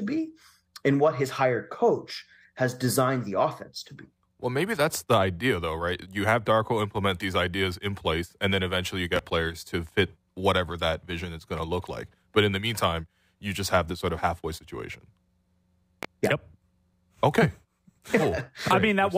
be and what his hired coach has designed the offense to be. Well, maybe that's the idea, though, right? You have Darko implement these ideas in place, and then eventually you get players to fit whatever that vision is going to look like. But in the meantime, you just have this sort of halfway situation. Yep. Okay. Oh, I mean, that